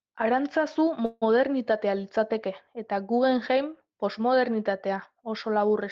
Arantzazu modernitatea litzateke, eta Guggenheim, posmodernitatea, oso labur